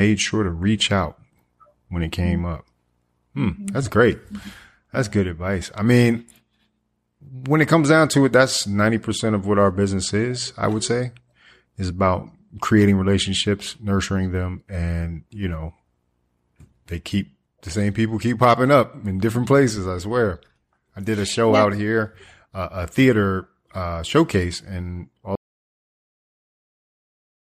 made sure to reach out when it came up. Hmm, that's great. That's good advice. I mean, when it comes down to it, that's 90% of what our business is, I would say, is about creating relationships, nurturing them, and, you know, they keep the same people keep popping up in different places, I swear. I did a show yeah. out here uh, a theater uh, showcase, and all